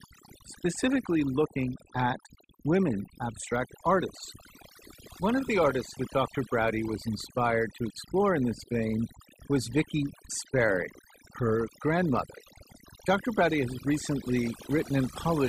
specifically looking at women abstract artists. One of the artists that Dr. Braude was inspired to explore in this vein was Vicci Sperry, her grandmother. Dr. Braude has recently written and published